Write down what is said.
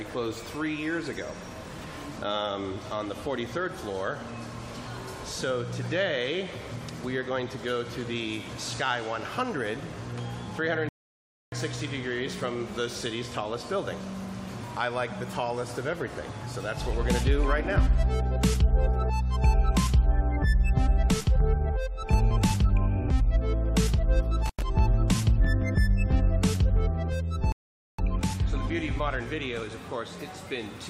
closed three years ago um, on the 43rd floor. So today we are going to go to the Sky 100, 360 degrees from the city's tallest building. I like the tallest of everything, so that's what we're going to do right now. video is, of course, it's been two